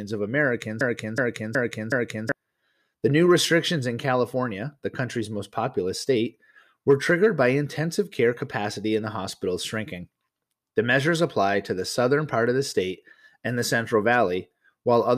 of Americans The new restrictions in California, the country's most populous state, were triggered by intensive care capacity in the hospitals shrinking. The measures apply to the southern part of the state and the Central Valley, while other